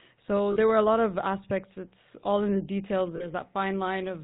So there were a lot of aspects. It's all in the details. There's that fine line